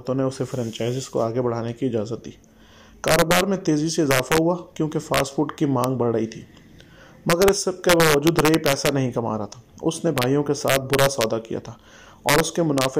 ने उसे फ्रेंचाइज़ को आगे बढ़ाने की इजाज़त दी कारोबार में तेज़ी से इजाफा हुआ क्योंकि फ़ास्ट फूड की मांग बढ़ रही थी मगर इस सब के बावजूद रे पैसा नहीं कमा रहा था उसने भाइयों के साथ बुरा सौदा किया था और उसके मुनाफे